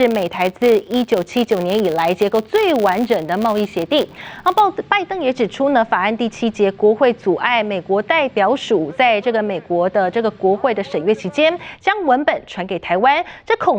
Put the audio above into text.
美台自一九七九年以来结构最完整的贸易协定。那鲍拜登也指出呢，法案第七节国会阻碍美国代表署在这个美国的这个国会的审阅期间将文本传给台湾，这恐